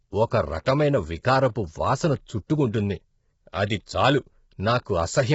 ఒక రకమైన వికారపు వాసన చుట్టుకుంటుంది, అది చాలు నాకు అసహ్యం